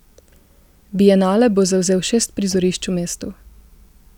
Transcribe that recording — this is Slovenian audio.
Bienale bo zavzel šest prizorišč v mestu.